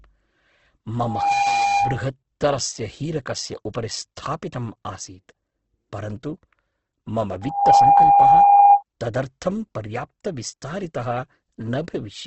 मम हृदयं बृहत्तरस्य हीरकस्य उपरि स्थापितम् आसीत् परन्तु मम वित्तसंकल्पः तदर्थं पर्याप्तविस्तारितः न भविष्यति।